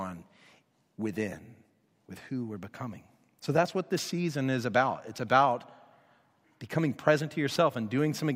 on within, with who we're becoming. So that's what this season is about. It's about becoming present to yourself and doing some